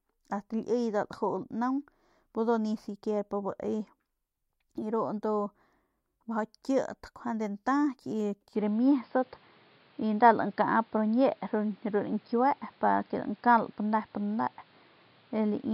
nda liy laju naung ndu ni siquier p bae y ru ndu mjau kit njuande ntaky y ki ramiesat nda lankap ru ñie ru rañkiue pa ke lankalp nep ne lai